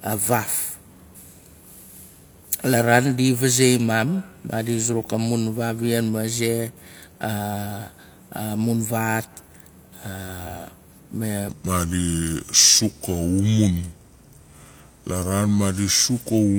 vaaf. La raan di vazei maam. maadi zuruk amun vavian maze. amun vaat ma maadi suk aumun. La raan maadi suk